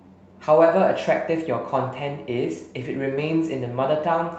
however attractive your content is if it remains in the Mother Tongue